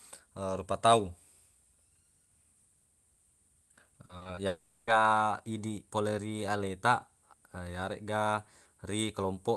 rupa tau yaregga idi pole ri aletaq yaregga ri kelompoq